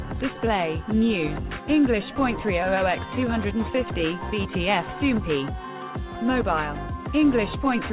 display, news, English English.300x250, BTF Soompi, mobile. English